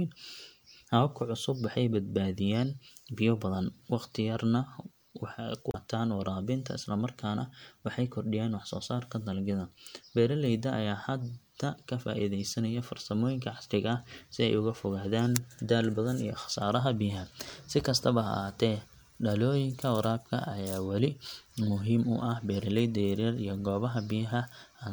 kordhaya wax soo saarka gudaha, waxaana yaraada sicir bararka iyo cunto yaraanta.